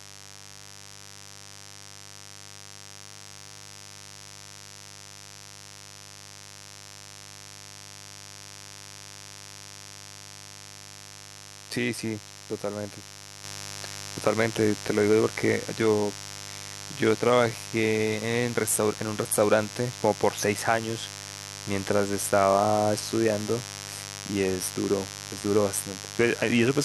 Sí, sí, totalmente, totalmente, te lo digo porque yo... Yo trabajé en, restaur- en un restaurante como por seis años mientras estaba estudiando y es duro, es duro bastante. Pe- Y eso pues